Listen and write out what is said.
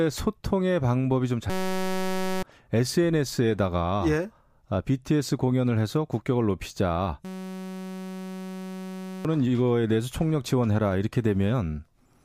소통의 방법이 좀 SNS에다가 예. 아, BTS 공연을 해서 국격을 높이자. 국방부는 이거에 대해서 총력 지원해라. 이렇게 되면